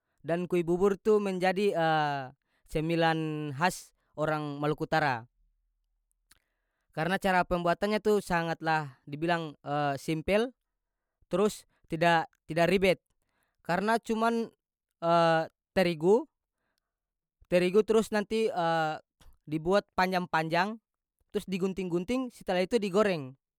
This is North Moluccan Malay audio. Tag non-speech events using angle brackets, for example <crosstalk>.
dan kui bubur tu menjadi <hesitation> cemilan has orang maluku utara karena cara pembuatannya tu sangat lah dibilang <hesitation> simpel trus tida- tida ribet karena cuman <hesitation> terigu- terigu trus nanti <hesitation> dibuat panjang-panjang trus digunting-gunting setelah itu digoreng.